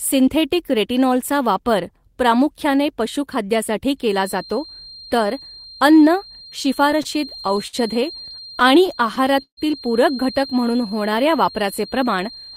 synthetic रेटिनॉलचा वापर प्रामुख्याने पशुखाद्यासाठी केला जातो, तर अन्न, शिफारशीत औषधे आणि आहारातील पूरक घटक म्हणून होणाऱ्या वापराचे प्रमाण अंदाजे तेरा